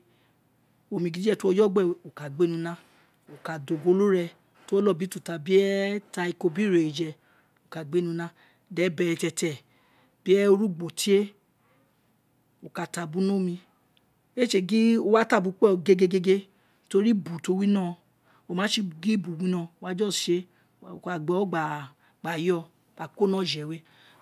omo gidje ti woo yo gbe we wo ka gbe ni una, iso ka da ogolo re ti wo lo biri ututa biri atariko biri ighereje wo ka gbe ni una then beletietie biri orugbo tie wo ka tabu kpe o gege tori ibu tio winoghon oma si ibu wo wa just se, wo ka gba ewo gba yoo wo ka ko ni oje we,